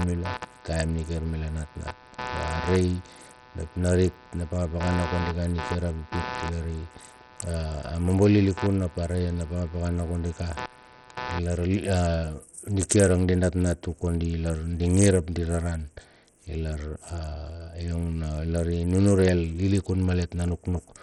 mila, taem nikiar mila nat, nat a rei mep narit, napaka pakana kondika nikiar a pipit lar a mombo lilikun ap are na pakapakana kondika lar nikiar ang di nat nat tuk kondi di ngir ap di reran. I lar yong na lar i nunure el lilikun malet na nuknuk,